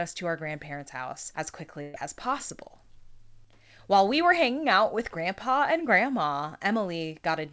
us to our grandparents' house as quickly as possible. While we were hanging out with Grandpa and Grandma, Emily got